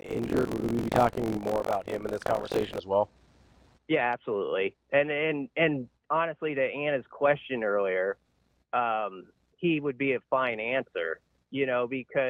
injured, would we be talking more about him in this conversation as well? Yeah, absolutely. And and and honestly, to Anna's question earlier, um, he would be a fine answer, you know, because